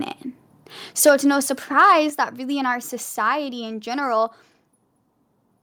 So it's no surprise that really in our society in general